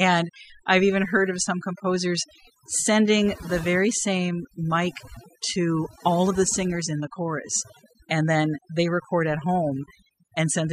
And I've even heard of some composers sending the very same mic to all of the singers in the chorus and then they record at home and send